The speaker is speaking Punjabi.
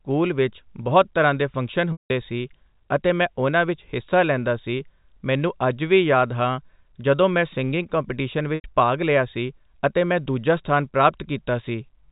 ਸਕੂਲ ਵਿੱਚ ਬਹੁਤ ਤਰ੍ਹਾਂ ਦੇ ਫੰਕਸ਼ਨ ਹੁੰਦੇ ਸੀ ਅਤੇ ਮੈਂ ਉਹਨਾਂ ਵਿੱਚ ਹਿੱਸਾ ਲੈਂਦਾ ਸੀ ਮੈਨੂੰ ਅੱਜ ਵੀ ਯਾਦ ਹੈ ਜਦੋਂ ਮੈਂ ਸਿੰਗਿੰਗ ਕੰਮਪੀਟੀਸ਼ਨ ਵਿੱਚ ਭਾਗ ਲਿਆ ਸੀ ਅਤੇ ਮੈਂ ਦੂਜਾ ਸਥਾਨ ਪ੍ਰਾਪਤ ਕੀਤਾ ਸੀ